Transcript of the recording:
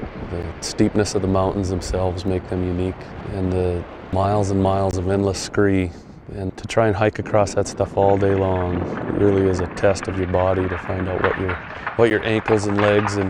The steepness of the mountains themselves make them unique, and the miles and miles of endless scree and to try and hike across that stuff all day long really is a test of your body to find out what your, what your ankles and legs and,